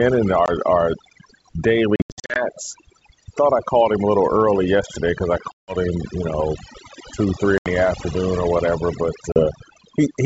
in, and our, our daily chats. He thought I called him a little early yesterday because I called him, you know, two, three the afternoon or whatever. But uh, he,